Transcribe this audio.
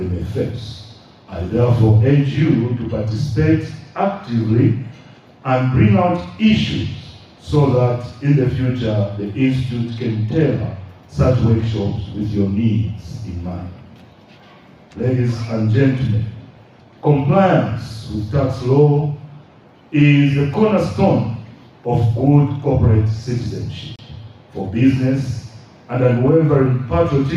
they may face. I therefore urge you to participate actively and bring out issues so that in the future the Institute can tailor such workshops with your needs in mind. Ladies and gentlemen, compliance with tax law is the cornerstone of good corporate citizenship for business and unwavering